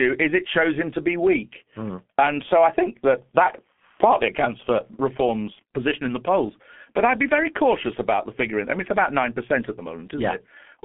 view is it shows him to be weak. Mm. And so I think that that partly accounts for reform's position in the polls. But I'd be very cautious about the figure. In, I mean, it's about 9% at the moment, isn't yeah. it?